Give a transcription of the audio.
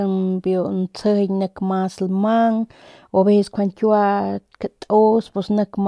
biu nsijiñ biu nik mas lamang o a veces pues nkjuande de biu kiua katus pues biu nik